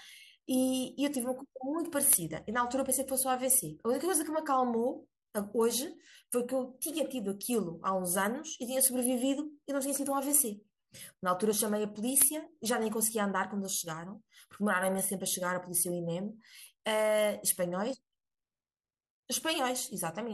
e, e eu tive uma coisa muito parecida. E na altura eu pensei que fosse o AVC. A única coisa que me acalmou a- hoje foi que eu tinha tido aquilo há uns anos e tinha sobrevivido e não tinha sido um AVC. Na altura eu chamei a polícia, já nem conseguia andar quando eles chegaram, porque demoraram imenso tempo a chegar, a polícia e o INEM, eh, espanhóis, Espanhóis, exatamente.